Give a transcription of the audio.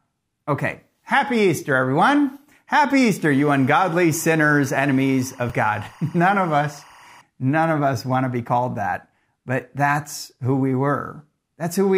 Okay, happy Easter, everyone. Happy Easter, you ungodly sinners, enemies of God. None of us, none of us want to be called that, but that's who we were. That's who we